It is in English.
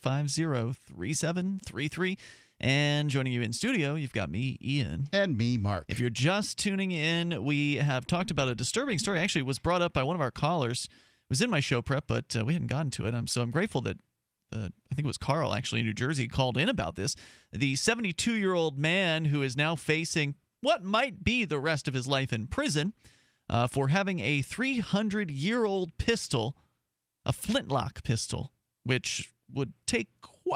450 3733. And joining you in studio, you've got me, Ian. And me, Mark. If you're just tuning in, we have talked about a disturbing story. Actually, was brought up by one of our callers. It was in my show prep, but uh, we hadn't gotten to it. so I'm grateful that uh, I think it was Carl, actually, in New Jersey, called in about this. The 72 year old man who is now facing what might be the rest of his life in prison uh, for having a 300 year old pistol, a flintlock pistol, which would take